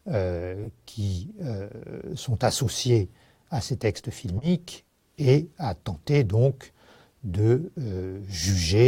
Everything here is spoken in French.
qui sont associées à ces textes filmiques et à tenter donc de juger